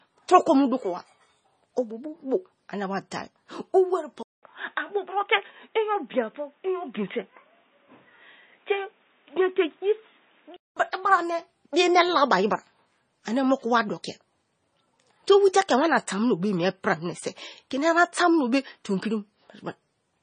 turo ko mu duku wa obu bu bu ane wa da-i owu eri poko anbu buro te̠ inyo bi̠n apu inyo bi̠n te̠, te miete ibrra me bimé la bai bra ane moku wa dokiè te owu te ke wana tamuno be mie prie mine̠se̠, kini yana tamuno be tomkiri